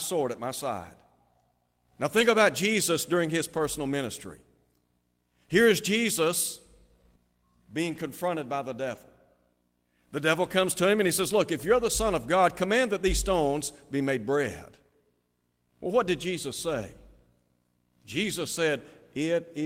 sword at my side. Now, think about Jesus during his personal ministry. Here is Jesus being confronted by the devil. The devil comes to him and he says, Look, if you're the Son of God, command that these stones be made bread. Well, what did Jesus say? Jesus said, it